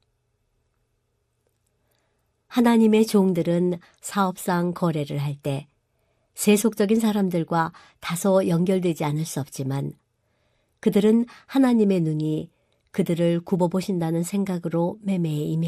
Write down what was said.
하나님의 종들은 사업상 거래를 할 때 세속적인 사람들과 다소 연결되지 않을 수 없지만 그들은 하나님의 눈이 그들을 굽어보신다는 생각으로 매매에 임해야